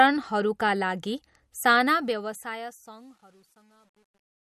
विवरणहरूका लागि साना व्यवसाय सङ्घहरूसँग बुझ्नुहोस्।